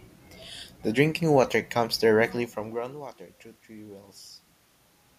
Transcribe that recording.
The drinking water comes directly from groundwater through three wells.